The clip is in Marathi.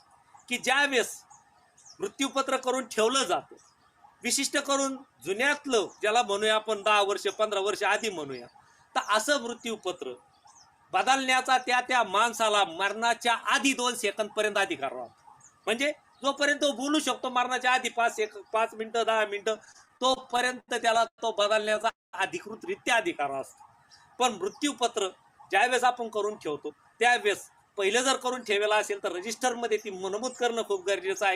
की ज्यावेळेस मृत्यूपत्र करून ठेवलं जातं विशिष्ट करून जुन्यातलं ज्याला म्हणूया आपण दहा वर्ष पंधरा वर्ष आधी म्हणूया तर असं मृत्यूपत्र बदलण्याचा त्या त्या माणसाला मरणाच्या आधी दोन सेकंदपर्यंत अधिकार राहतो म्हणजे जोपर्यंत तो बोलू शकतो मरणाच्या आधी पाच सेक पाच मिनटं दहा मिनटं तोपर्यंत त्याला तो बदलण्याचा अधिकृतरित्या अधिकार असतो पण मृत्यूपत्र ज्यावेळेस आपण करून ठेवतो त्यावेळेस पहिलं जर करून ठेवलेलं असेल तर रजिस्टरमध्ये ती मनमूत करणं खूप गरजेचं आहे